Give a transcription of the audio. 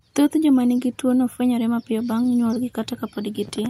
Thoth joma nigi tuwono fwenyore mapiyo bang' nyuolgi kata ka pod gitindo.